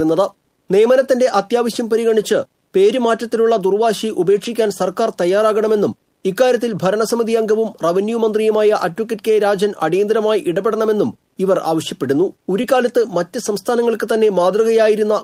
തുടരുന്നത് നിയമനത്തിന്റെ അത്യാവശ്യം പരിഗണിച്ച് പേരുമാറ്റത്തിലുള്ള ദുർവാശി ഉപേക്ഷിക്കാൻ സർക്കാർ തയ്യാറാകണമെന്നും ഇക്കാര്യത്തിൽ ഭരണസമിതി അംഗവും റവന്യൂ മന്ത്രിയുമായ അഡ്വക്കേറ്റ് കെ രാജൻ അടിയന്തരമായി ഇടപെടണമെന്നും ഇവർ ആവശ്യപ്പെടുന്നു ഒരു കാലത്ത് മറ്റ് സംസ്ഥാനങ്ങൾക്ക് തന്നെ മാതൃകയായിരുന്ന